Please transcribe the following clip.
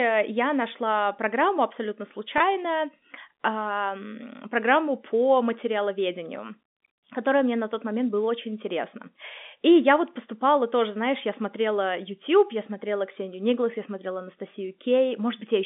я нашла программу абсолютно случайно, программу по материаловедению которое мне на тот момент было очень интересно. И я вот поступала тоже, знаешь, я смотрела YouTube, я смотрела Ксению Ниглас, я смотрела Анастасию Кей, может быть, я